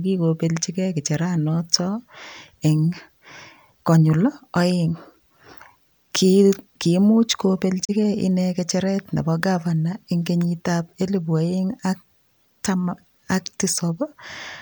kikobeljigei kicheranoto konyul oeng kiimuch kobeljigei ine kicheret nebo governor eng kenyit ab elibu oeng ak taman ak tisop